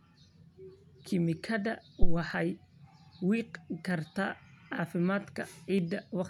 kiimikada waxay wiiqi kartaa caafimaadka ciidda